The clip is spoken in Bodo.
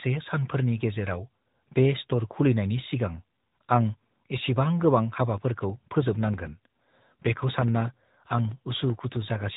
सानफोरनि गेजेराव बे स्ट'र खुलिनायनि सिगां आं इसेबां गोबां हाबाफोरखौ फोजोबनांगोन, बेखौ सानना आं उसु-खुथु जागासिनो